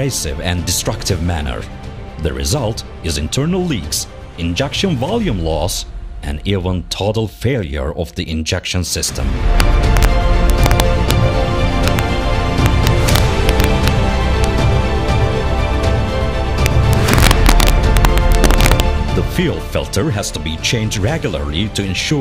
abrasive and destructive manner. The result is internal leaks, injection volume loss, and even total failure of the injection system. The fuel filter has to be changed regularly to ensure